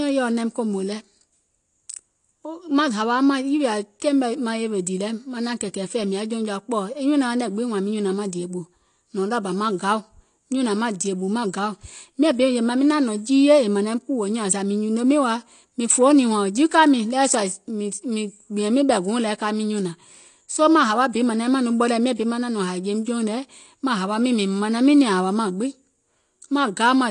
miɔ̀ŋ naim kòmò lɛ, maŋ hȧwauŋ mȧŋ yìwìȧ taìŋ nɛ maŋ yèwè dìì lɛ maŋ naȧŋ kɛ̀kɛ̀ fɛ̀ɛ̀ mìŋ yaȧ jɔùŋ jɔa kpɔɔ̀, nyùnauŋ nɛ̀ gbiŋ wȧȧŋ mìŋ nyùnȧŋ maŋ dìè ɓù, nɔ̀ɔŋ ɗɔɔ bȧ maŋ gaù, nyùnȧŋ maŋ dìè ɓù maŋ gaù, miȧŋ bi mìŋ naŋ miŋ naȧŋ nɔ̀ɔ̀ŋ jiiye yèè mȧŋ naim kùwò nyȧȧŋ zȧ mìŋ nyùnò mìŋ wa, mìŋ fòòuŋ mìŋ wȧȧŋ wò jikȧ mìŋ wèè ɗeweɛ̀ mìŋ gbìɛ̀ŋ mìŋ ɓɛ̀ guùŋ lɛ ka miŋ nyùnȧŋ, soo maŋ hȧwa bi naim naȧŋ nɔŋ ɓɔlɛ̀ɛ̀, miàŋ bi maŋ naȧŋ nɔŋ hȧì jeim jɔùŋ nɛ, maŋ hawa miiŋ mìŋ mȧnȧŋ miìŋ e nìȧŋ maŋ hȧwa gbiŋ, maŋ gaù maŋ